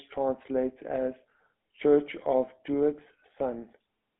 translates as "church of Duagh's son".